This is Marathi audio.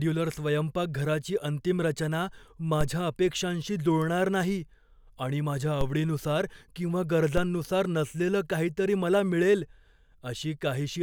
मॉड्यूलर स्वयंपाकघराची अंतिम रचना माझ्या अपेक्षांशी जुळणार नाही आणि माझ्या आवडीनुसार किंवा गरजांनुसार नसलेलं काहीतरी मला मिळेल, अशी काहीशी